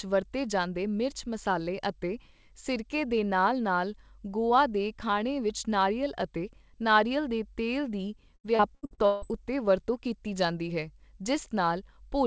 ਵਰਤੇ ਜਾਂਦੇ ਮਿਰਚ, ਮਸਾਲੇ ਅਤੇ ਸਿਰਕੇ ਦੇ ਨਾਲ ਨਾਲ ਗੋਆ ਦੇ ਖਾਣੇ ਵਿੱਚ ਨਾਰੀਅਲ ਅਤੇ ਨਾਰੀਅਲ ਦੇ ਤੇਲ ਦੀ ਵਿਆਪਕ ਤੌਰ ਉੱਤੇ ਵਰਤੋਂ ਕੀਤੀ ਜਾਂਦੀ ਹੈ, ਜਿਸ ਨਾਲ